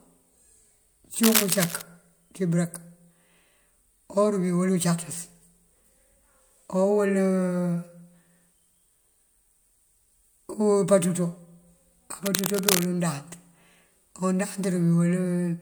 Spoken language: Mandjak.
cíwun ngëncak ţí bërëk. Orúu wël cáakës, owël umpaţ ţël, ompaţ uncut duwee wël undáant, owundáant rúuwee wël